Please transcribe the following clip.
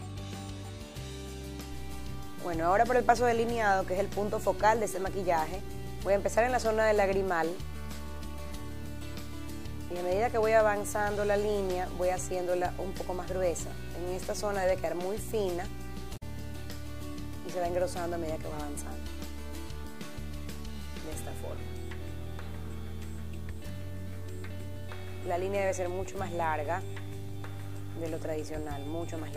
Bueno, ahora por el paso delineado, que es el punto focal de este maquillaje, voy a empezar en la zona del lagrimal, y a medida que voy avanzando la línea, voy haciéndola un poco más gruesa. En esta zona debe quedar muy fina y se va engrosando a medida que va avanzando. De esta forma. La línea debe ser mucho más larga de lo tradicional, mucho más